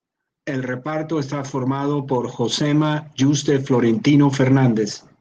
El reparto está formado por Josema Yuste y Florentino Fernández.